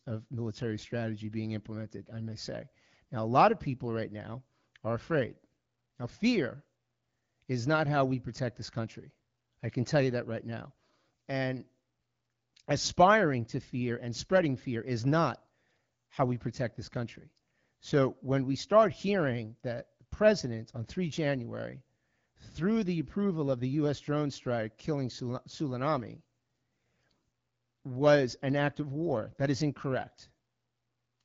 of military strategy being implemented, I may say. Now, a lot of people right now are afraid. Now, fear is not how we protect this country. I can tell you that right now. And aspiring to fear and spreading fear is not how we protect this country. So when we start hearing that the president on 3 January, through the approval of the U.S. drone strike killing Sul- was an act of war. That is incorrect.